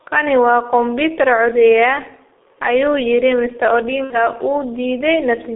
"Kani waa kombuyuutar codeeya," ayuu yiri Mr Odinga oo diiday